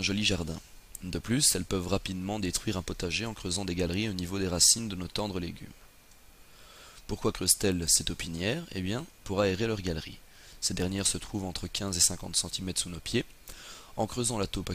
joli jardin. De plus, elles peuvent rapidement détruire un potager en creusant des galeries au niveau des racines de nos tendres légumes. Pourquoi creusent-elles cette taupinières Eh bien, pour aérer leur galerie. Ces dernières se trouvent entre 15 et 50 cm sous nos pieds. En creusant, la taupe